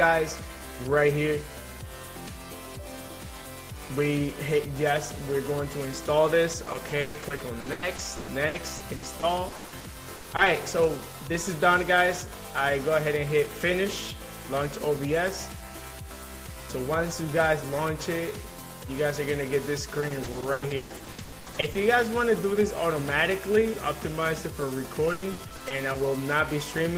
guys, right here. We hit yes. We're going to install this. Okay, click on next, next, install. All right, so this is done, guys. I go ahead and hit finish, launch OBS. So once you guys launch it, you guys are gonna get this screen right here. If you guys want to do this automatically, optimize it for recording and I will not be streaming,